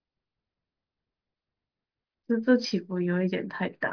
这这起伏有一点太大